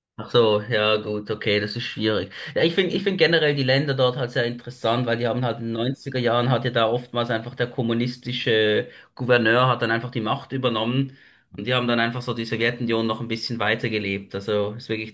Ach so, ja gut, okay, das ist schwierig. Ja, ich finde, ich finde generell die Länder dort halt sehr interessant, weil die haben halt in den 90 Jahren hat ja da oftmals einfach der kommunistische Gouverneur hat dann einfach die Macht übernommen und die haben dann einfach so die Sowjetunion noch ein bisschen weitergelebt. Also ist wirklich